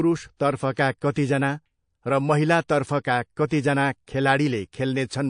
पुरुषतर्फका कतिजना र महिलातर्फका कतिजना खेलाडीले खेल्नेछन्